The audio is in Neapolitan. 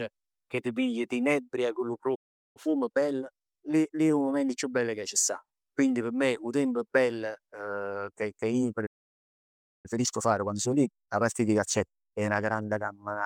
t'pigl, t'inebria, chill profum bell, lì è 'o mument chiù bell cà c' sta, quindi p' me 'o tiemp bell che ij preferisco fare quando song libero è 'a partita 'e calcetto e 'na grande camminata